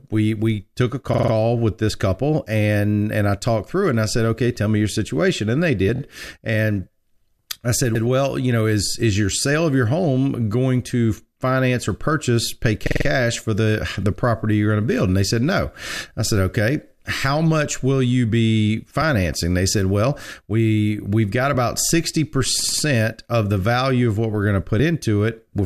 we we took a call with this couple and and I talked through and I said, okay, tell me your situation, and they did, and. I said, well, you know, is is your sale of your home going to finance or purchase, pay cash for the the property you're going to build? And they said no. I said, okay, how much will you be financing? They said, well, we we've got about 60% of the value of what we're going to put into it